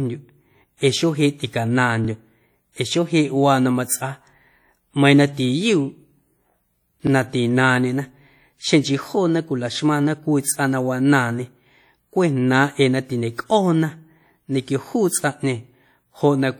ee xuee jeꞌ ticanaaⁿndyo̱ ee xuee jeꞌ waa na matsꞌaa meiiⁿ na tiyuuꞌ na tinaaⁿndyena xeⁿ nchii joona cwilaxmaⁿna cwii tsꞌaⁿ na wanaaⁿñe cweꞌ jnaaⁿꞌ ee na tiñecꞌoona ñequio juu tsꞌaⁿꞌñeeⁿ joꞌ na